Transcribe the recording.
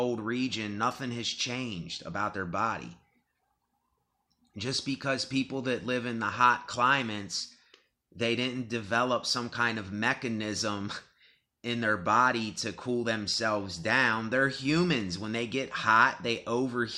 cold region, nothing has changed about their body. Just because people that live in the hot climates they didn't develop some kind of mechanism in their body to cool themselves down. They're humans. When they get hot, they overheat